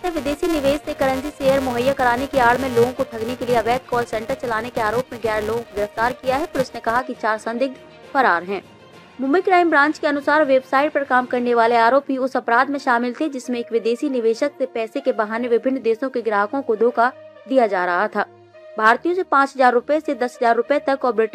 ने विदेशी निवेश से करेंसी शेयर मुहैया कराने की आड़ में लोगों को ठगने के लिए अवैध कॉल सेंटर चलाने के आरोप में ग्यारह लोगों को गिरफ्तार किया है पुलिस ने कहा की चार संदिग्ध फरार है मुंबई क्राइम ब्रांच के अनुसार वेबसाइट पर काम करने वाले आरोपी उस अपराध में शामिल थे जिसमें एक विदेशी निवेशक से पैसे के बहाने विभिन्न देशों के ग्राहकों को धोखा दिया जा रहा था भारतीयों से पाँच हजार रूपए ऐसी दस हजार रूपए तक और ब्रिटेन